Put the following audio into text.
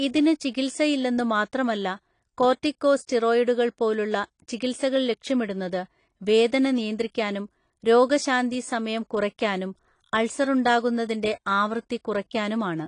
ഇതിനു ചികിത്സയില്ലെന്നു മാത്രമല്ല, കോർട്ടികോ സ്റ്റീറോയിഡുകൾ പോലുള്ള ചികിത്സകൾ ലക്ഷ്യമിടുന്നത് വേദന നിയന്ത്രിക്കാനും, രോഗശാന്തി സമയം കുറയ്ക്കാനും, അൾസറുണ്ടാകുന്നതിന്റെ ആവൃത്തി കുറയ്ക്കാനും ആണ്.